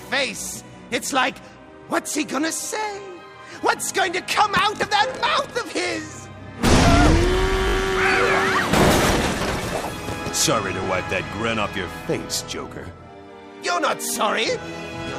face. It's like, what's he gonna say? What's going to come out of that mouth of his? Sorry to wipe that grin off your face, Joker. You're not sorry. You're